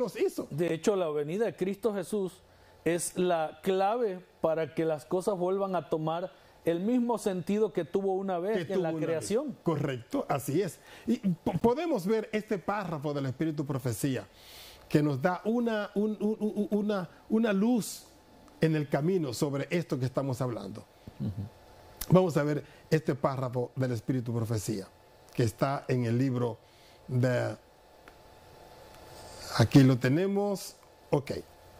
nos hizo. De hecho, la venida de Cristo Jesús es la clave para que las cosas vuelvan a tomar el mismo sentido que tuvo una vez en la creación. Correcto, así es. Y podemos ver este párrafo del Espíritu Profecía que nos da una, una, una luz en el camino sobre esto que estamos hablando. Vamos a ver este párrafo del Espíritu Profecía, que está en el libro de... Aquí lo tenemos. Ok.